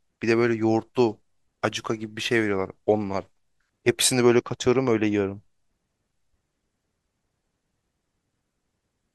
Bir de böyle yoğurtlu acuka gibi bir şey veriyorlar. Onlar. Hepsini böyle katıyorum öyle yiyorum.